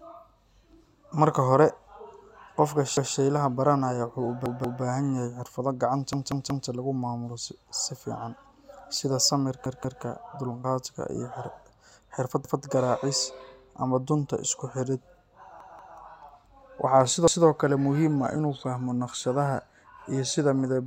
Marka hore, qofka shaylaha baranaya wuxuu u baahan yahay xirfado gacanta lagu maamulo si fiican, sida samirka, dulqaadka, iyo xirfad garaacis ama dunta isku xidhid. Waxaa sidoo kale muhiim ah inuu fahmo naqshadaha iyo sida midabada